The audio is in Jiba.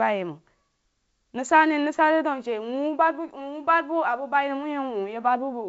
ba ya məng nən sa ne mrig sa re dəu she wuu huh ban wuu huh ban a bag bai nəm wah a wuu hwou ye ban bu a bu